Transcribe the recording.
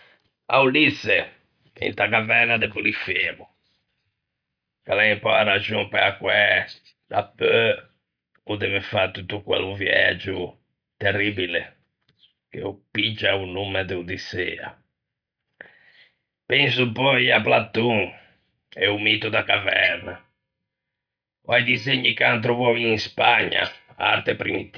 À Ulisse inta caverna de Polifemo, che l'é un pö a raxon pe-a quæ dapeu o deve fâ tutto quello viægio terribile che o piggia o nomme de Odissea. Penso pöi à Platon e o mito da caverna; ò a-i disegni che an trovou in Spagna, arte primitiva.